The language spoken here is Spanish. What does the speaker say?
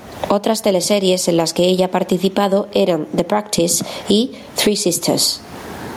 Otras teleseries en las que ella ha participado eran "The Practice" y "Three Sisters".